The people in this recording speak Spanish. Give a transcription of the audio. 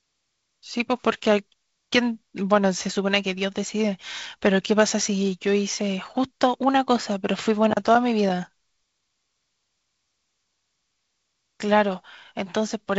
Sí, pues porque al- ¿quién? Bueno, se supone que Dios decide, pero ¿qué pasa si yo hice justo una cosa, pero fui buena toda mi vida? Claro, entonces por